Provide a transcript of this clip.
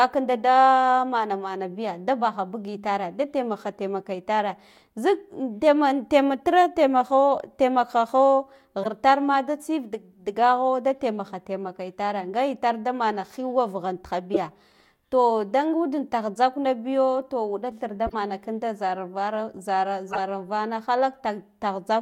kinda da mana manabiya da baha buk itare da temahha taimaha itare zik an tame intamatratemaho tamaho ghirtarmada tsiif ndigagho ta taimaha taimaha itare nga itar da mana hiwa vugha ntihabiya to danga wuda tah tzaknabiya to wuda thir da mana kinda zara vano halak tar tzak